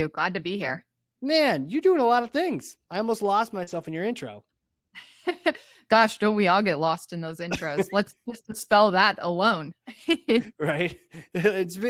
you glad to be here man you're doing a lot of things i almost lost myself in your intro Gosh, don't we all get lost in those intros? Let's just dispel that alone. right. It's,